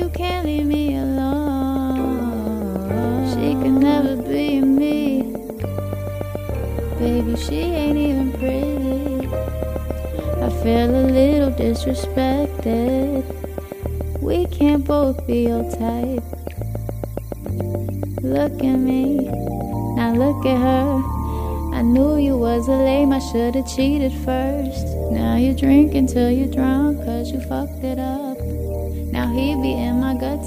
can't leave me alone. Baby, she ain't even pretty. I feel a little disrespected. We can't both be your type. Look at me, now look at her. I knew you was a lame, I should've cheated first. Now you drink until you drunk, cause you fucked it up. Now he be in my guts,